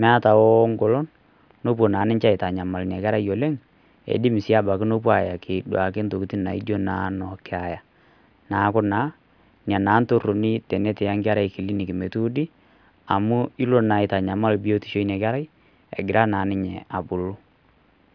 meeta naa ninye ngolon, nepuo naa aitanyamal ina kerai oleng, eidim naa shake nepuo naa ayaki ntokiting naijo noo keya .Neeku naa ina entoroni tenetum iya enkerai kilinik metuudi amu ilo na aitanyamal biotisho ina kerai egira naa ninye abulu.